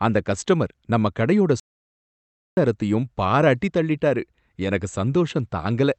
அந்த கஸ்டமர் நம்ம கடையோட சுகாதாரத்தையும் பாராட்டி தள்ளிட்டாரு, எனக்கு சந்தோஷம் தாங்கல!